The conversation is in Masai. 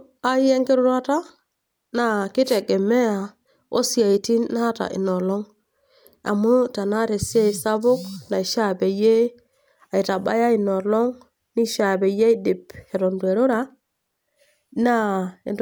ai e enkirurata naa keitegemea o isiaitin naata Ina olong'. Amu tanaata esiai sapuk naishaa peyie aitaya Ina olong',neishaapeyie aidip eton eitu airura, naa